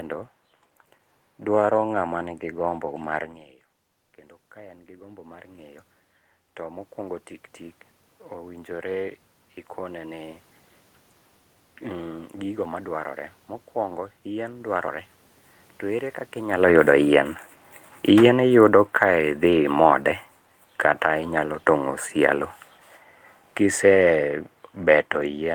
kendo, dwaro ngáma nigi gombo mar ngéyo, kendo ka en gi gombo mar ngéyo, to mokwongo tik tik, owinjore ikone ni gigo madwarore. Mokwongo, yien dwarore. To ere kaka inyalo yudo yien. Yien iyudo ka idhi imode, kata inyalo tongó osialo. Kise beto yien